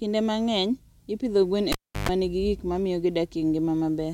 Kinde mang'eny, ipidho gwen ma nigi gik ma miyo gidak e ngima maber.